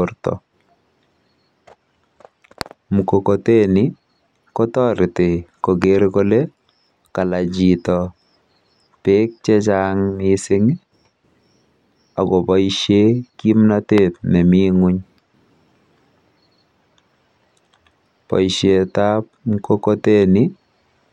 porto. Mkokoteni kotoreti koker kole kala chito beek chechang mising akoboishe kimnotet nemi ng'uny. Boishetap mkokoteni